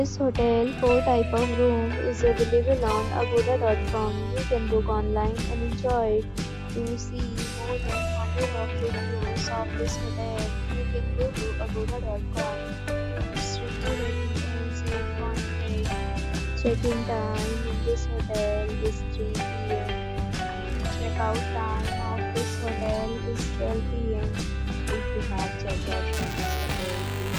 this hotel, four type of room is available on agoda.com. You can book online and enjoy it. To see more than 100 of the reviews of this hotel, you can go to agoda.com. Check-in time in this hotel is 3 p.m. Check-out time of this hotel is 12 p.m.